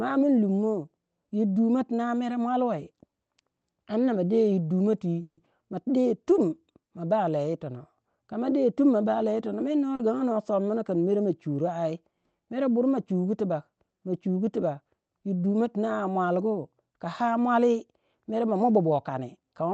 ma amin lummo, yir dumou tina mer mwalwei amna de yir dumou twi ma de tum ma ba lei yitono kama de tum ma ba lei yitono mer noh riganga no somna kin mere ma churi ai mere bur ma chugu tubak ma chugu tubak yir duma tuna a mwalgu ka har mwali mer ma moh ba bolkane ka ma